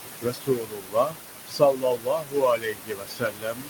Resulullah sallallahu aleyhi ve sellem